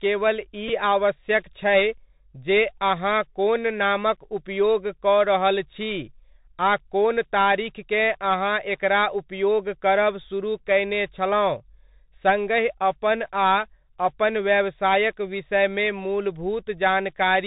केवल ई आवश्यक छै जे अहाँ कोन नामक उपयोग कऽ रहल छी आ कोन तारीखकेँ अहाँ एकरा उपयोग करब सुरुह कयने छलहुँ, सङ्गहि अपन आ अपन व्यवसायक विषयमे मूलभूत जानकारीकेँ